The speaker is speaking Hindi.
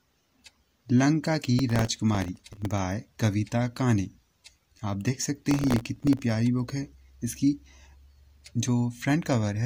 लंका की राजकुमारी बाय कविता काने आप देख सकते हैं ये कितनी प्यारी बुक है इसकी जो फ्रंट कवर है